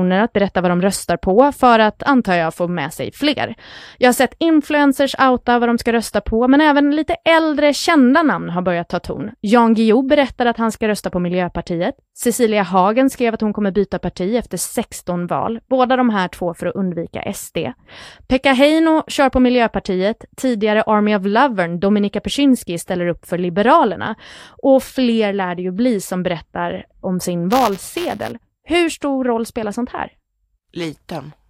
att berätta vad de röstar på för att, antar jag, få med sig fler. Jag har sett influencers outa vad de ska rösta på, men även lite äldre kända namn har börjat ta ton. Jan Guillou berättade att han ska rösta på Miljöpartiet. Cecilia Hagen skrev att hon kommer byta parti efter 16 val, båda de här två för att undvika SD. Pekka Heino kör på Miljöpartiet, tidigare Army of Lovern, Dominika Persinski ställer upp för Liberalerna och fler lär det ju bli som berättar om sin valsedel. Hur stor roll spelar sånt här? Liten.